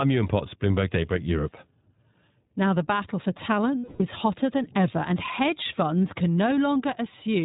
I'm Ewan Potts, Bloomberg Daybreak Europe. Now, the battle for talent is hotter than ever, and hedge funds can no longer assume